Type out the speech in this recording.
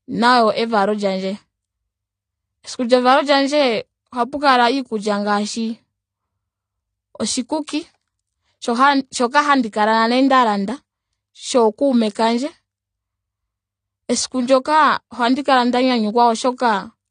nayo evalo lyandje. esiku lyevalo lyandje ohapu kala iikulya ngaashi oshikuki. sho- shoka handi kala nale nda landa shookuume kandje. Esiku ndyoka ohandi kala nda nyanyukwa oshoka